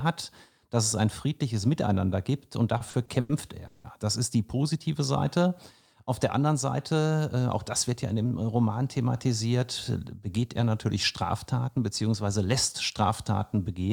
hat dass es ein friedliches Miteinander gibt und dafür kämpft er. Das ist die positive Seite. Auf der anderen Seite, äh, auch das wird ja in dem äh, Roman thematisiert, begeht er natürlich Straftaten beziehungsweise lässt Straftaten begehen